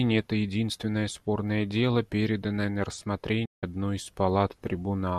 это единственное спорное дело, переданное на рассмотрение одной из палат Трибунала.